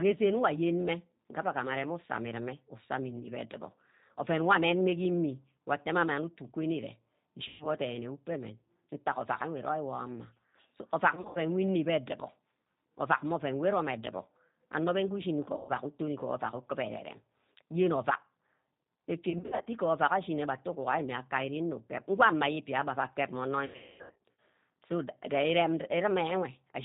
gee esene wor ayen-mme ngabe agama arem usor mmeh usor ame ibine edubor oven wor amen mmeh ke imi wor atemeh amang ntu gori ere ijick wor dene ku upemen oro wor amah ovack mme oven wor inip edubor ovack mme oven wor iromi edubor onor wor ujishini ige ovack, utomi iguor ovack ukuba ere-rem yen ovack egbi gba iguor ovack ashini abba atte uguhuwor mmeh aka ren nu ukep ngwum mmage ibia akap mme wor ge ngwed so, ireme enwe ashin